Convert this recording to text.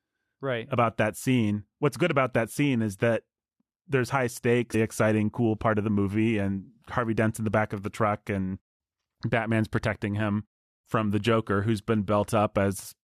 right about that scene. What's good about that scene is that there's high stakes exciting, cool part of the movie and Harvey Dent's in the back of the truck and Batman's protecting him from the Joker who's been built up as